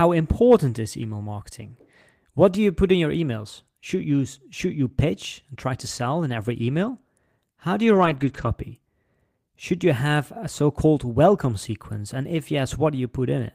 important is email marketing? What do you put in your emails? Should you, should you pitch and try to sell in every email? How do you write good copy? Should you have a so called welcome sequence? And if yes, what do you put in